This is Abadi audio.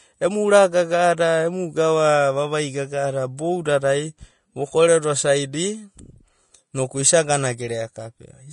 emu ra gaga’a mai vavai gaga’a da bou dada voku reda saidi noku isa gana gerea kapea